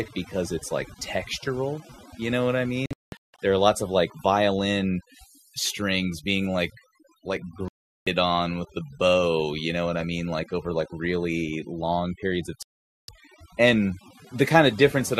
because it's like textural. You know what I mean? There are lots of like violin strings being like like graded on with the bow, you know what I mean? Like over like really long periods of And the kind of difference that